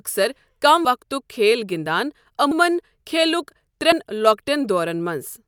اَکثر کم وقتُک کھیل گِنٛدان، عموٗمَن کھیلُٕک ترٛٮ۪ن لۄکٹٮ۪ن دورَن منٛز۔